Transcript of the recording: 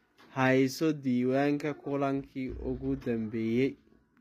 Hayso diiwaanka kulankii ugu dambeeyay.